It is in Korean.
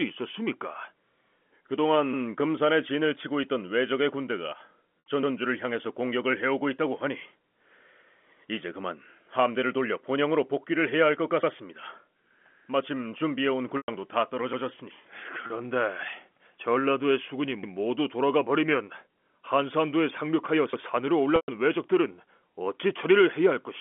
있었습니까? 그동안 금산에 진을 치고 있던 왜적의 군대가 전주를 향해서 공격을 해오고 있다고 하니 이제 그만 함대를 돌려 본영으로 복귀를 해야 할 것 같습니다. 마침 준비해온 군량도 다 떨어졌으니 그런데 전라도의 수군이 모두 돌아가 버리면 한산도에 상륙하여 산으로 올라간 왜적들은 어찌 처리를 해야 할